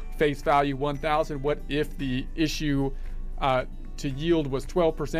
face value 1,000. What if the issue uh, to yield was 12%,